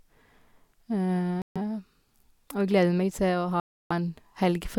Og jeg gleder meg til å ha en helg